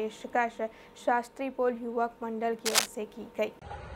पेशकश शास्त्री पोल युवक मंडल की ओर से की गई